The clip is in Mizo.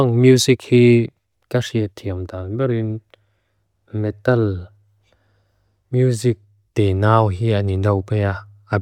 Pang muzik hi kaxia tiamdang barint metel. Muzik tinau hia ninaupea